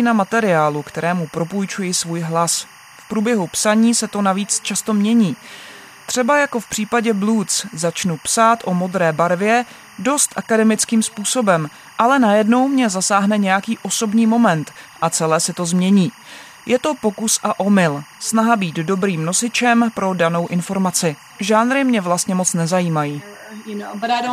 na materiálu, kterému propůjčuji svůj hlas. V průběhu psaní se to navíc často mění. Třeba jako v případě Blues začnu psát o modré barvě dost akademickým způsobem, ale najednou mě zasáhne nějaký osobní moment a celé se to změní. Je to pokus a omyl, snaha být dobrým nosičem pro danou informaci. Žánry mě vlastně moc nezajímají.